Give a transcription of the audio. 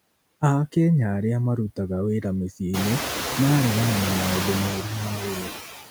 Akenya arĩa marutaga wĩra mĩciĩ-inĩ maregana na maũndũ moru ma wĩra